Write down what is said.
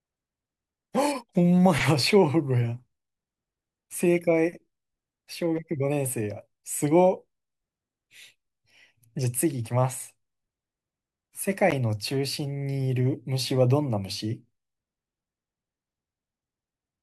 あほんまや、小五や。正解。小学5年生や。すご。じゃあ次行きます。世界の中心にいる虫はどんな虫